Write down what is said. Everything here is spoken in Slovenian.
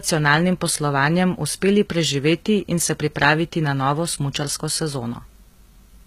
racionalnim poslovanjem, uspeli preživeti in se pripraviti na novo smučarsko sezono.